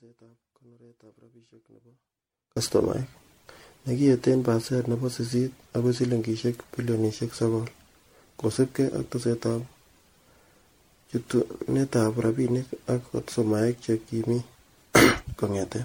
kastomaek, nekiyeet en pasen nebo sisit akoi silingisiek bilionisiek sogol, kosiibge ak tesetab chutunetab rabinik en kastomaek che kimi kongeten,